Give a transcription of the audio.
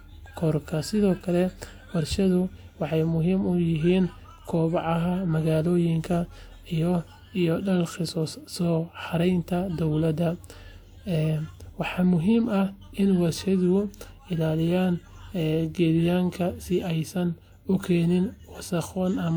kordho. Sidoo kale, warshaduhu waxay muhiim u yihiin koboca magaalooyinka iyo dakhli soo xareynta dowladda. Waxaa muhiim ah in warshaduhu ilaaliyaan deegaanka, si aysan u keenin wasakhow ama